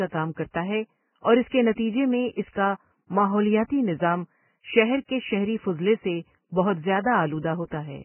کام کرتا ہے اور اس کے نتیجے میں اس کا ماحولیاتی نظام شہر کے شہری فضلے سے بہت زیادہ آلودہ ہوتا ہے۔